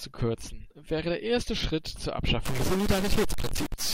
zu kürzen, wäre der erste Schritt zur Abschaffung des Solidaritätsprinzips.